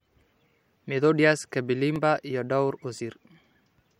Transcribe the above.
Methodius Kapilimba iyo dhowr wasiir.